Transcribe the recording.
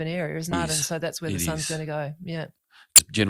area, isn't garden? So that's where it the sun's going to go. Yeah generally